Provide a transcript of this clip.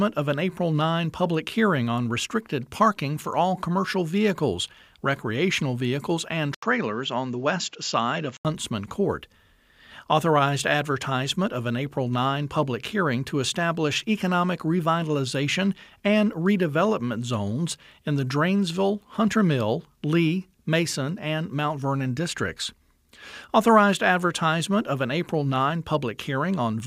of an April 9 public hearing on restricted parking for all commercial vehicles, recreational vehicles, and trailers on the west side of Huntsman Court, authorized advertisement of an April 9 public hearing to establish economic revitalization and redevelopment zones in the Dranesville, Hunter Mill, Lee, Mason, and Mount Vernon districts. Authorized advertisement of an April 9 public hearing on